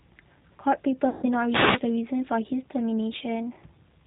court papers not reveal the reason for his termination